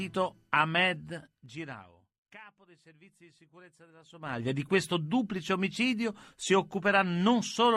sentito Ahmed Girao? capo dei servizi di sicurezza della Somalia. Di questo duplice omicidio si occuperà non solo